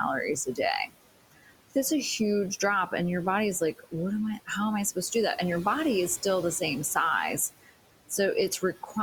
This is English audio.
calories a day. This is a huge drop. And your body is like, what am I, how am I supposed to do that? And your body is still the same size. So it's